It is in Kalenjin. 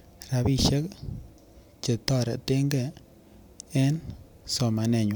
rabisiek Che toreten ge en somanenywan